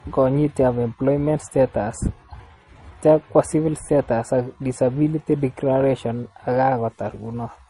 konyit employment status kitio kwo civil status ak disability declaration ak kokatar kounoton.